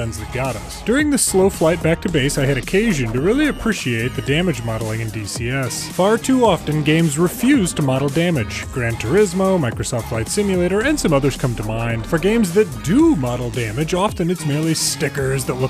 guns that got us. During this slow flight back to base, I had occasion to really appreciate the damage modeling in DCS. Far too often, games refuse to model damage. Gran Turismo, Microsoft Flight Simulator, and some others come to mind. For games that do model damage, often it's merely stickers that look